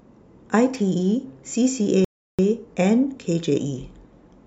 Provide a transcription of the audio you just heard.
I T E C C A and K J E